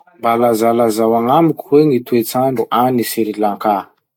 Mba lazalazao agnamiko hoe gny toetsandro agny Sri Lanka?